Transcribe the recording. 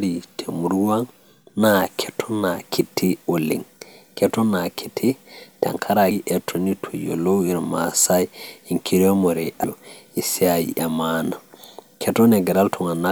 te murruaaang naa keton aa kiti oleng, keton aa kiti tengaraki eton etu eyiolou ilmaasai inkiremore esiaai emaana, keton egira ltunganak